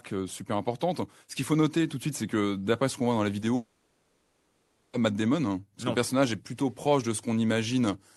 euh, super importante. Ce qu'il faut noter tout de suite, c'est que d'après ce qu'on voit dans la vidéo, Matt Damon, hein, parce que le personnage est plutôt proche de ce qu'on imagine